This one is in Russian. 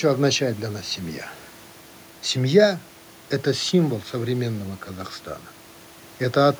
означает для нас семья? Семья – это символ современного Казахстана. Это